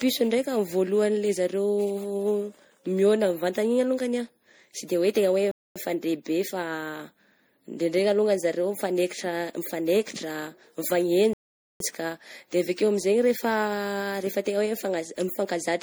piso ndraika amin'ny voalohany le zareo mihoagna mivantana igny alongany ah sy de hoe tegna hoe mifandray be fa ndraindraingany longany zareo mifanaikitra ah mifanaikitra, mifanenjika de avy akeo amin'izay rehefa, rehefa tegna hoe mifa-mifankazatra